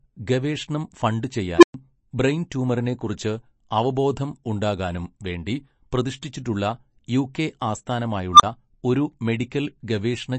ഗവേഷണം ഫണ്ട് ചെയ്യാനും ബ്രെയിൻ ട്യൂമറിനെ കുറിച്ച് അവബോധം ഉണ്ടാകാനും വേണ്ടി പ്രതിഷ്ഠിച്ചിട്ടുള്ള യുകെ ആസ്ഥാനമായുള്ള ഒരു മെഡിക്കൽ ഗവേഷണ